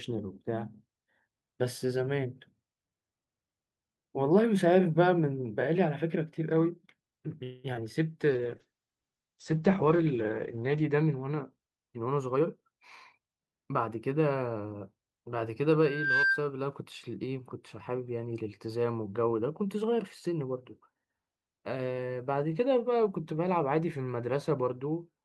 وبتاع بس زمان والله مش عارف بقى من بقالي على فكره كتير قوي يعني سبت سبت حوار ال- النادي ده من وانا من وانا صغير بعد كده بعد كده بقى ايه اللي هو بسبب اللي انا كنتش ايه ما كنتش حابب يعني الالتزام والجو ده كنت صغير في السن برضه آه بعد كده بقى كنت بلعب عادي في المدرسة برضو